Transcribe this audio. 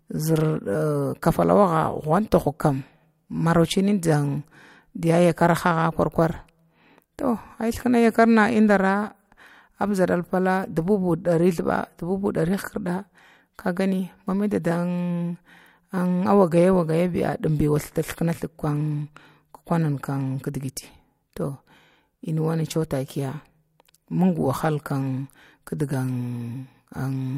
Zərdaha kafalawaga gwunt ka kam martiyi diyayakara haga karkura, to thkna yakarna iidara abdzadal palla dubu bu di kltha dubu bu diklhkrda kagani, ai maima daadan ma magagawi biya dimbi wada thiknathgkuni kidgiti, to ənwana cəwa takiya mung wal kinkinkin